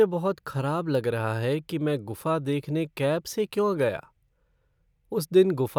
बहुत कराब लग रहा है कि मैं गुफ़ा देखने कैब से क्यों गया। उस दिन गुफ़ा